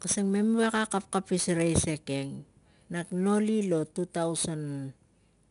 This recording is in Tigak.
Kisang namem gaveko kapkapis ta reis ekeng nak noli lo tu tausen